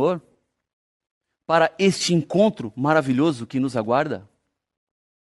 Para este encontro maravilhoso que nos aguarda?